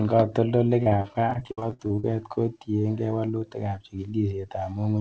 katoltolikab gaa ak chebo tuket kotiengei wolutikab chikilisietab ng'ung'unyek.